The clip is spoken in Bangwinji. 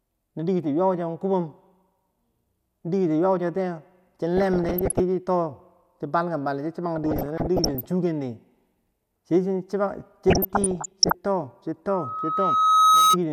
no dike cho ywau cho tiye kubom no dike cho ywau cho tiyeh, chin lem di chi tee chi toh chi toh balkenbaleh shi sumang dike soti no suken di, che chin ciba chi te chin toh, no dike so